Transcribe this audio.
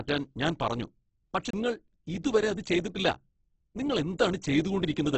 മാറ്റാൻ ഞാൻ പറഞ്ഞു, പക്ഷേ നിങ്ങൾ ഇതുവരെ അത് ചെയ്തിട്ടില്ല, നിങ്ങൾ എന്താണ് ചെയ്തു കൊണ്ടിരിക്കുന്നത്?